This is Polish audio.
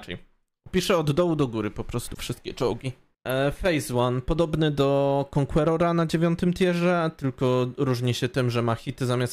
inaczej. Piszę od dołu do góry po prostu wszystkie czołgi. E, phase One podobny do Conquerora na dziewiątym tierze, tylko różni się tym, że ma hity zamiast